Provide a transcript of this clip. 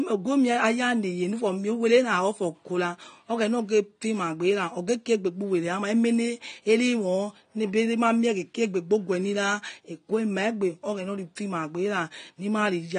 ogu mie aya hogele ira na ofo kora ologhe kici aigbe bo oghue liya oghena lobo fima ghiena lima ti